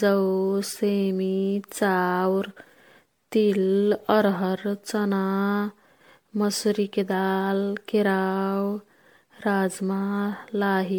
जौ, सेमी, चाउर, तिल, अरहर, चना, मसुरी के दाल, केराउ, राज्मा, लाही,